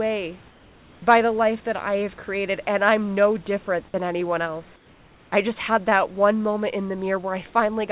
away by the life that I have created, and I'm no different than anyone else. I just had that one moment in the mirror where I finally